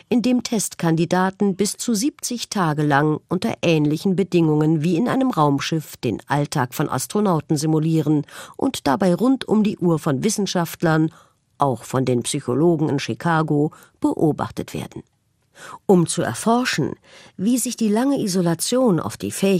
in dem Testkandidaten bis zu 70 Tage lang unter ähnlichen Bedingungen wie in einem Raumschiff den Alltag von Astronauten simulieren und dabei rund um die Uhr von Wissenschaftlern, auch von den Psychologen in Chicago, beobachtet werden. Um zu erforschen, wie sich die lange Isolation auf die